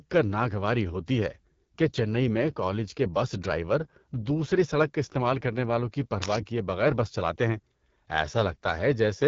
کر ناگواری ہوتی ہے کہ چنئی میں کالج کے بس ڈرائیور دوسرے سڑک استعمال کرنے والوں کی پرواہ کیے بغیر بس چلاتے ہیں۔ ایسا لگتا ہے جیسے